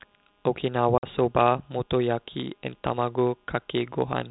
Okinawa Soba Motoyaki and Tamago Kake Gohan